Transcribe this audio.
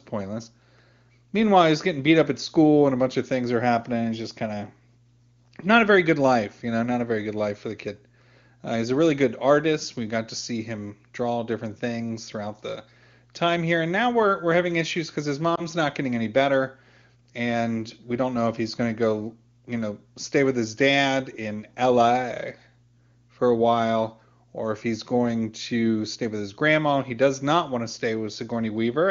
pointless. Meanwhile, he's getting beat up at school and a bunch of things are happening. He's just kind of not a very good life, you know, not a very good life for the kid. Uh, he's a really good artist. We got to see him draw different things throughout the time here. And now we're, we're having issues because his mom's not getting any better. And we don't know if he's going to go, you know, stay with his dad in LA for a while or if he's going to stay with his grandma. He does not want to stay with Sigourney Weaver.